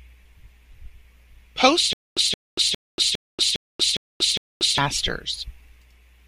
Posters masters.